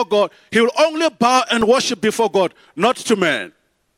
God, he will only bow and worship before God, not to man.